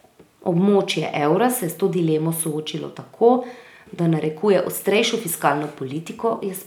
Območje evra se je s to dilemo soočilo tako, da narekuje ostrejšo fiskalno politiko, je